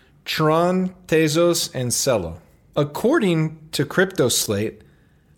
Tron, Tezos, and Celo. According to CryptoSlate,